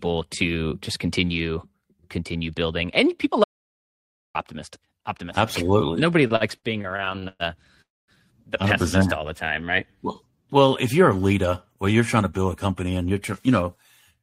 people to just continue continue building. And people love optimist optimistic. Absolutely. Nobody likes being around the the 100%. pessimist all the time, right? Well, well, if you're a leader or you're trying to build a company and you're, tr- you know,